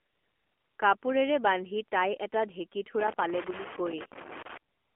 কাপোৰেৰে বান্ধি তাই এটা ঢেঁকীথোৰা পালে বুলি কৈ